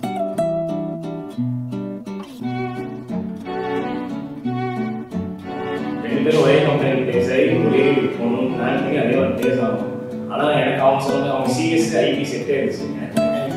ஆனால் எனக்கு அவங்க சொல்லுங்க அவங்க சிஎஸ்சி ஐபி செட்டே இருந்துச்சுங்க